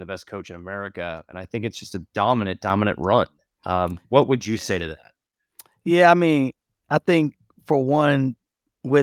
the best coach in America. And I think it's just a dominant, dominant run. Um, what would you say to that? Yeah, I mean, I think for one, with